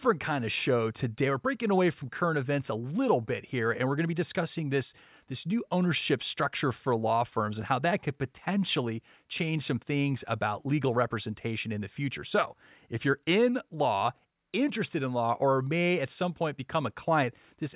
different kind of show today. We're breaking away from current events a little bit here, and we're going to be discussing this this new ownership structure for law firms and how that could potentially change some things about legal representation in the future. So, if you're in law interested in law or may at some point become a client, this